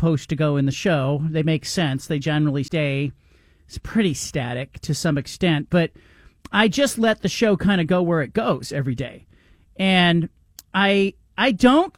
supposed to go in the show. They make sense. They generally stay it's pretty static to some extent, but I just let the show kind of go where it goes every day. And I I don't